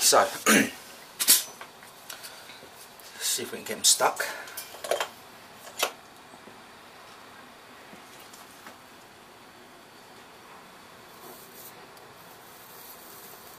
so let's see if we can get them stuck.